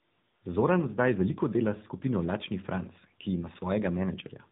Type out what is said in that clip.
Zoran zdaj veliko dela s skupino Lačni Franz, ki ima svojega menedžerja.